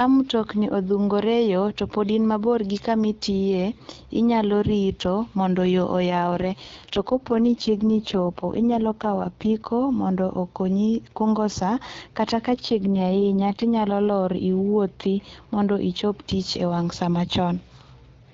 mtokni odhungore e yo to pod in mabor gi kumitiye, inyalo rito mondo yo oyawre. To kopo nichiegni chopo inyalo kawo apiko mondo okonyi kungo saa. Kata ka chiegni ahinya tinyalo lor iwuothi mondo ichop tich e wang' saa machon.